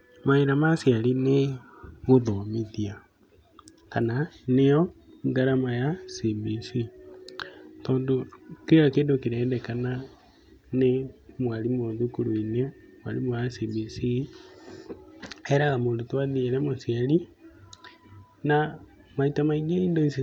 Mawĩra ma aciari nĩ gũthomithia kana nĩo ngarama ya CBC. Tondũ kira kĩndũ kirendekana nĩ mwarimũ thukuru-inĩ, mwarimũ wa CBC, eraga mũrutwo athiĩ ere mũciari. Na maita maingĩ indo icio